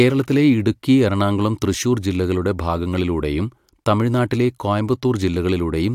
കേരളത്തിലെ ഇടുക്കി, എറണാകുളം, തൃശൂർ ജില്ലകളുടെ ഭാഗങ്ങളിലൂടെയും തമിഴ്നാട്ടിലെ കോയമ്പത്തൂർ ജില്ലകളിലൂടെയും